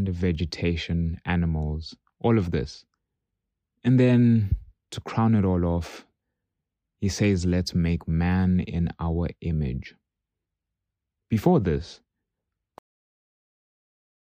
vegetation, animals, all of this. And then to crown it all off, he says, Let's make man in our image. Before this,